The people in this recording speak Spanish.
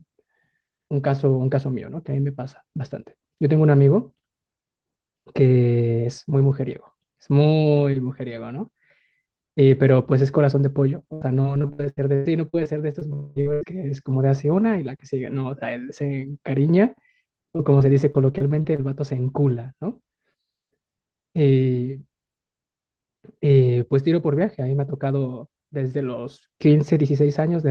un caso, un caso mío, ¿no? Que a mí me pasa bastante. Yo tengo un amigo que es muy mujeriego, es muy mujeriego, ¿no? Eh, pero pues es corazón de pollo, o sea, no, no puede ser de sí, no puede ser de estos mujeriegos que es como de hace una y la que sigue, no, o sea, él se encariña o como se dice coloquialmente, el vato se encula, ¿no? Y Y pues tiro por viaje. A mí me ha tocado desde los 15 16 años, de